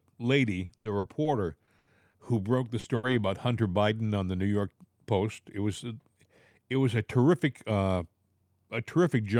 lady, the reporter, who broke the story about Hunter Biden on the New York Post. It was, a, it was a terrific, uh, a terrific